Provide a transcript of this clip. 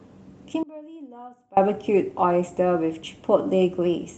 Kimberly Barbecued Oyster with Chipotle Glaze